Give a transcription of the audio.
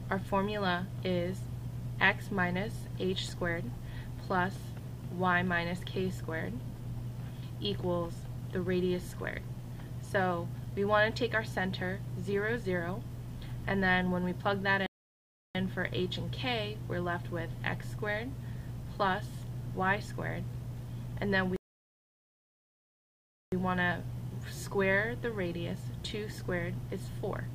our formula is x minus h squared plus y minus k squared equals the radius squared. So we want to take our center 0 0 and then when we plug that in for h and k we're left with x squared plus y squared and then we want to square the radius 2 squared is 4